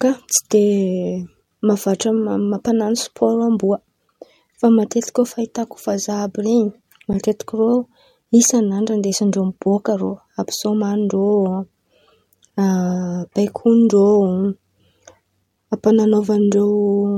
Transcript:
tsy de mavatra mampan̈ano spaoro amboa. Fa matetiky ko fahitako vazaha àby ren̈y, matetiky irô isan'andra ndesindreo miboaka irô, ampisômandreo ampisômandreo, baikondrô,